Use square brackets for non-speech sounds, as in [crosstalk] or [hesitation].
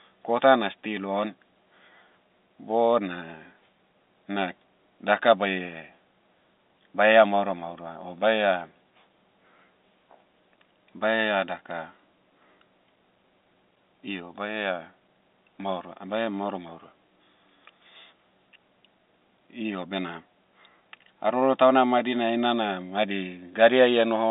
Kota na stil on, bona, na daka baie, baie ha'maoro maoroa. O baea- baea daka, io baea, maoroa- [hesitation] bae maoro maoroa. Io bena, haroro tauna madi na heina na madi, gariai [hesitation] nohom,